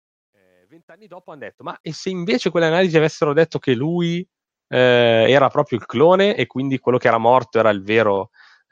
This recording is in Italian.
Eh, vent'anni eh, dopo hanno detto, ma e se invece quelle analisi avessero detto che lui eh, era proprio il clone e quindi quello che era morto era il vero,